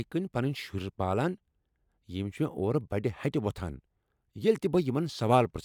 كٕنۍ پنٕنۍ شُرۍ پالان؟ یِم چھِ مےٚ اورٕ بڈِ ہٹہِ ووتھان ییلہِ تہِ بہٕ یمن سوال